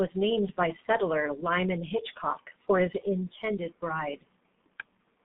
was named by settler Lyman Hitchcock for his intended bride.